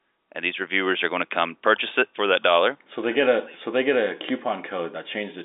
and these reviewers are going to come purchase it for that dollar. So they get a so they get a coupon code that changes it